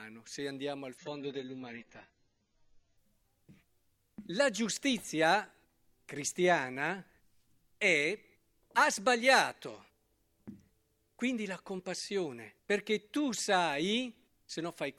umano, se andiamo al fondo dell'umanità. La giustizia cristiana è ha sbagliato. Quindi la compassione, perché tu sai, se no fai